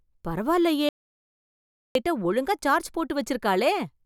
பரவாயில்லயே, லைட்டை ஒழுங்கா சார்ஜ் போட்டு வெச்சிருக்காளே.